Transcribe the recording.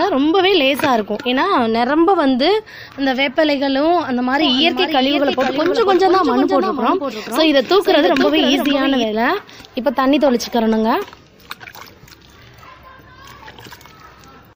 ரொம்பவே லேசாக இருக்கும் ஏன்னா நிரம்ப வந்து அந்த வேப்பலைகளும் அந்த மாதிரி இயற்கை கழிவுகளை போட்டு கொஞ்சம் கொஞ்சம் தான் மண் போட்டிருக்குறோம் ஸோ இதை தூக்குறது ரொம்பவே ஈஸியான வேலை இப்போ தண்ணி தொளிச்சிக்கிறணுங்க